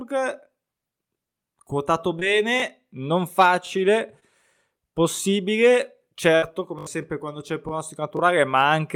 Quotato bene, non facile, possibile. Certo, come sempre quando c'è il pronostico naturale, ma anche